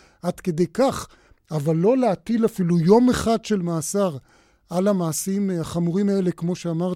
עד כדי כך, אבל לא להטיל אפילו יום אחד של מאסר על המעשים אה, החמורים האלה, כמו שאמרתי,